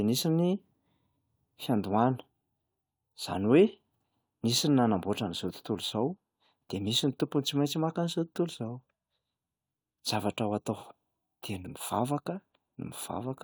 nisy ny fiandohana. Zany hoe nisy ny nanamboatra an'zao tontolo zao de misy ny tompony tsy maintsy maka an'zao tontolo zao, ny zavatra hoe atao de ny mivavaka, ny mivavaka,